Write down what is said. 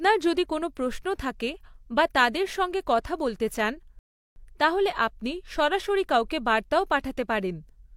আপনার যদি কোনো প্রশ্ন থাকে বা তাদের সঙ্গে কথা বলতে চান, তাহলে আপনি সরাসরি কাউকে বার্তাও পাঠাতে পারেন।